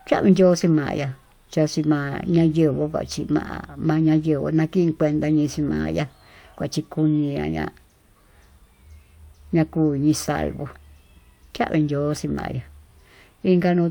chan yoxe maya'á chaxii ma'a nayenguu huachi ma'á ma'a nayenguó nakii kuenta ña'a ixii maya'á kuchi kuniania ñakuni salvó kanyoxi maya'á inka nuu